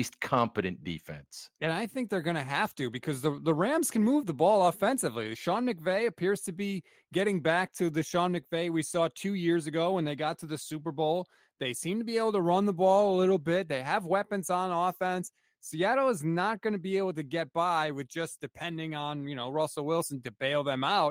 least competent defense. And I think they're going to have to because the the Rams can move the ball offensively. Sean McVay appears to be getting back to the Sean McVay we saw 2 years ago when they got to the Super Bowl. They seem to be able to run the ball a little bit. They have weapons on offense. Seattle is not going to be able to get by with just depending on, you know, Russell Wilson to bail them out.